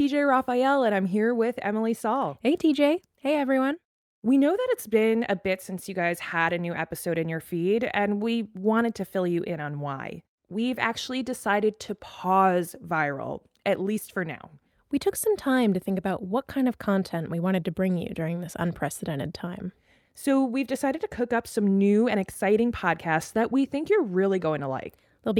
TJ Raphael and I'm here with Emily Saul. Hey TJ. Hey everyone. We know that it's been a bit since you guys had a new episode in your feed, and we wanted to fill you in on why. We've actually decided to pause viral, at least for now. We took some time to think about what kind of content we wanted to bring you during this unprecedented time. So, we've decided to cook up some new and exciting podcasts that we think you're really going to like. They'll